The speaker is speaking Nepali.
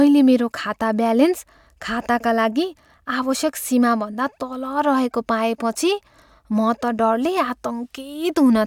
मैले मेरो खाता ब्यालेन्स खाताका लागि आवश्यक सीमाभन्दा तल रहेको पाएँपछि म त डरले आतङ्कित हुन